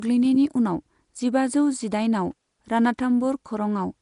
गोग्लैनायनि उनाव जिबाजौ दजिदाइनआव राणथाम्भौर खरंआव